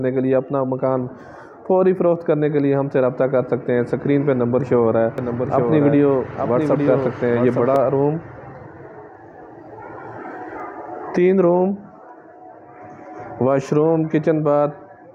के लिए अपना मकान फौरी फ़रोख्त करने के लिए हमसे रबता कर सकते हैं स्क्रीन पर नंबर शो हो रहा है अपनी वीडियो व्हाट्सअप कर सकते हैं ये बड़ा रूम तीन रूम वाशरूम किचन